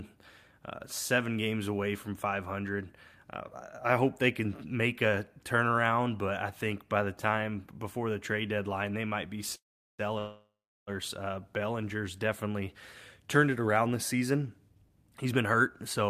uh, seven games away from 500. Uh, I hope they can make a turnaround, but I think by the time before the trade deadline, they might be sellers. Uh, Bellinger's definitely turned it around this season he's been hurt, so